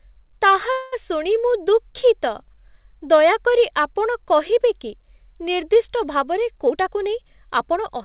ତାହା ଶୁଣି ମୁଁ ଦୁଃଖିତ। ଦୟାକରି ଆପଣ କହିବେକି, ନିର୍ଦ୍ଦିଷ୍ଟ ଭାବରେ କୋଉଟାକୁ ନେଇ ଆପଣ